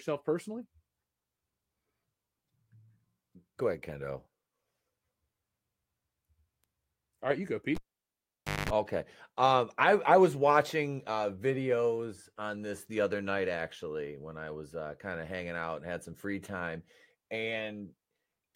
yourself personally? Go ahead, Kendo. All right, you go, Pete. Okay. Um, I I was watching uh, videos on this the other night actually when I was uh, kind of hanging out and had some free time, and